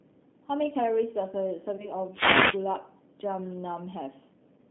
how many calories does a serving of Gulab Jamun have